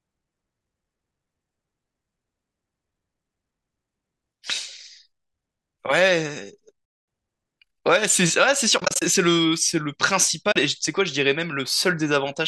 Ouais, Ouais, c'est ouais, c'est sûr. Bah, c'est c'est le, c'est le principal et je- tu sais quoi, je dirais même le seul désavantage